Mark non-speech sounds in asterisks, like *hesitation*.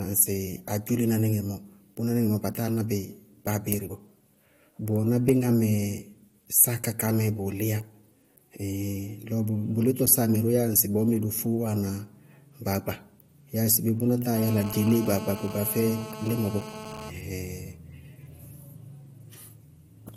ŋsɩ adzólená níŋɛ mɔ, bʋná níŋɛ mɔɔ ba táa ná bɩ báa abéeré bɔɔ. Bʋwɛná bíŋá mɛ sáa ká kaámɛɛ bʋʋ líyá *hesitation* lɔ bʋ, bʋ lítɔ sáa mɛ ró yɛ ŋsɩ bɔɔ mɛɛ dofóó wáana gbaagba. Yáa sɩbé, bʋná táa yála dzelée gbaagba gbaagba fɛ límɔ bɔɔ. *hesitation*